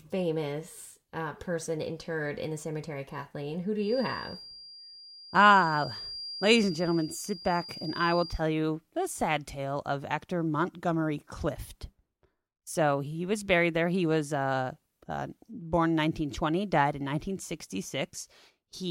famous uh, person interred in the cemetery, Kathleen, who do you have? Ah, ladies and gentlemen, sit back and I will tell you the sad tale of actor Montgomery Clift. So he was buried there. He was uh, uh, born in 1920, died in 1966. He